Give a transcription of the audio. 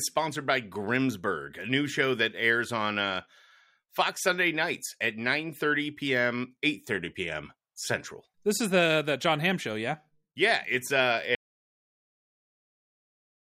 sponsored by Grimsburg, a new show that airs on uh, Fox Sunday nights at 9:30 p.m., 8:30 p.m. Central. This is the the Jon Hamm show, yeah? Yeah, it's uh, an